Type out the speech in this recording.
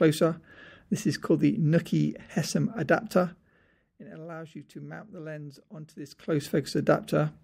closer. This is called the Nooky Hesum adapter. It allows you to mount the lens onto this close focus adapter